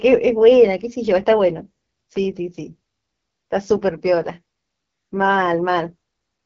que es buena, qué sé yo, está bueno. Sí, sí, sí. Está súper piola. Mal, mal.